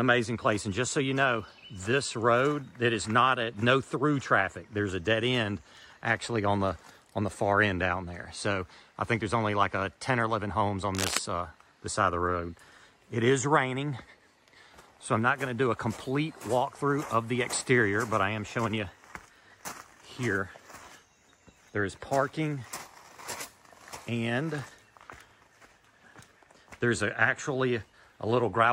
amazing place. And just so you know, this road that is not a no through traffic. There's a dead end actually on the on the far end down there. So I think there's only like a 10 or 11 homes on this, uh, this side of the road. It is raining. So I'm not going to do a complete walkthrough of the exterior, but I am showing you here. There is parking and there's a, actually a little gravel